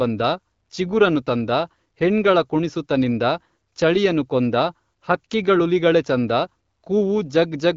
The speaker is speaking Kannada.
ಬಂದ ಚಿಗುರನು ತಂದ ಹೆಣ್ಗಳ ಕುಣಿಸುತ ನಿಂದ ಚಳಿಯನು ಕೊಂದ ಹಕ್ಕಿಗಳುಲಿಗಳೆ ಚೆಂದ ಕೂವೂ ಜಗ್ ಜಗ್